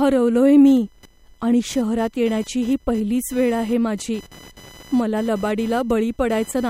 हरवलोय मी आणि शहरात येण्याची ही पहिलीच वेळ आहे माझी. मला लबाडीला बळी पडायचं